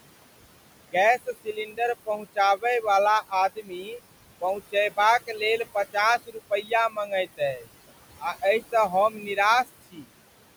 Gas cylinder पहुँचाबयवाला आदमी पहुँचयबाक लेल पचास रुपैया मँगैत अछि आ एहिसँ हम निराश छी।